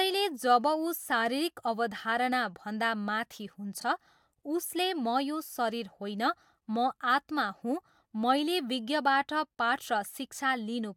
जब ऊ शारीरिक अवधारणाभन्दा माथि हुन्छ, उसले म यो शरीर होइन म आत्मा हुँ, मैले विज्ञबाट पाठ र शिक्षा